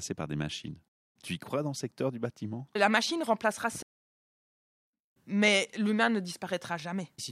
par des machines. Tu y crois dans le secteur du bâtiment La machine remplacera certains mais l'humain ne disparaîtra jamais. Si